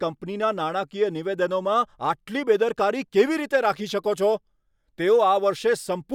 કંપનીના નાણાકીય નિવેદનોમાં આટલી બેદરકારી કેવી રીતે રાખી શકો છો. તેઓ આ વર્ષે સંપૂર્ણ